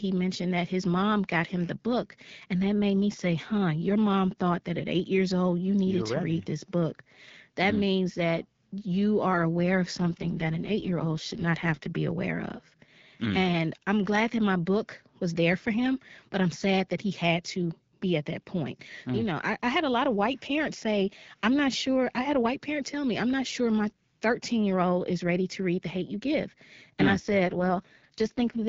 he mentioned that his mom got him the book, and that made me say, "Huh, your mom thought that at eight years old you needed to read this book." That mm. means that you are aware of something that an eight year old should not have to be aware of. Mm. And I'm glad that my book was there for him, but I'm sad that he had to be at that point. Mm. You know, I, I, had a lot of white parents say, I'm not sure. I had a white parent tell me, I'm not sure my 13 year old is ready to read The Hate You Give. And mm. I said, Well, just think of